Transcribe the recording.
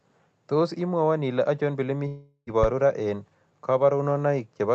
Tos' imwawon ile achon pilimisiek chegiboruu raa eng' kaborunoik che po